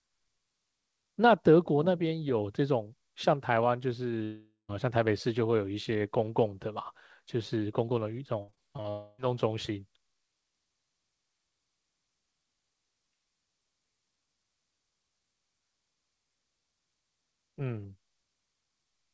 那德国那边有这种像台湾就是呃，像台北市就会有一些公共的嘛，就是公共的运种呃动中心。嗯，